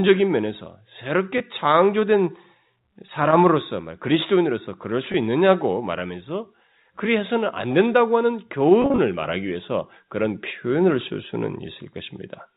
면에서 새롭게 창조된 사람으로서 말 그리스도인으로서 그럴 수 있느냐고 말하면서 그리해서는 안 된다고 하는 교훈을 말하기 위해서 그런 표현을 쓸 수는 있을 것입니다.